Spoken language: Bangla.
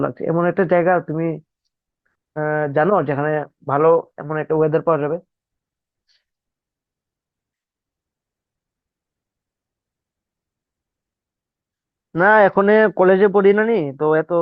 লাগছে এমন একটা জায়গা তুমি আহ, জানো যেখানে ভালো এমন একটা ওয়েদার পাওয়া যাবে না এখন কলেজে পড়ি না নি তো এত